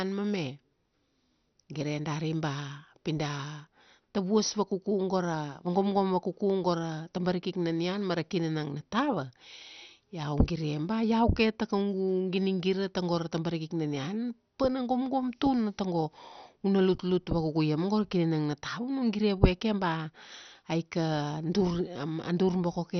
mame. KGire dari ba pi da, da vuas vakuku go ra, vagomgom vakuku go ra, tabariki na nian mara kinanang na tava, iau gire ba iau ke ta kaugu ginigira tago ra tabarikik na nian, pana gomgom tuna tago, una lutlut vakuku ia ma go ra kinanang na tava una gire vue ke ba, aika dur, am a dur boko ke